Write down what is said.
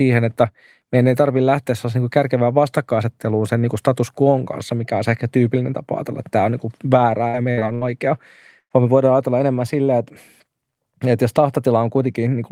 siihen, että meidän ei tarvitse lähteä sellaisen niin kärkevään vastakkainasetteluun sen niin status quoon kanssa, mikä on se ehkä tyypillinen tapa ajatella, että tämä on niin väärää ja meillä on oikea. Vaan me voidaan ajatella enemmän silleen, että, että jos tahtotila on kuitenkin niin